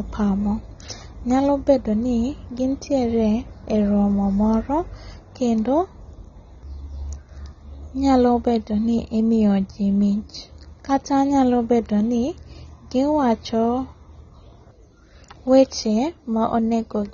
opamo nyalo bedoni gintiere e romo moro kendo nyalo bedoni imiyo jii mich, kata nyalo bedoni giwacho weche ma onego